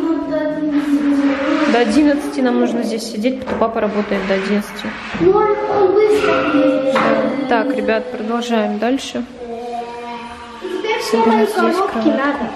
До 11 нам нужно здесь сидеть, потому что папа работает до 11. да. Так, ребят, продолжаем дальше. Собирать здесь коробки надо.